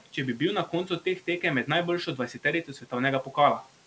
če bi bil na koncu teh tekem med najboljšo dvajseterico svetovnega pokala.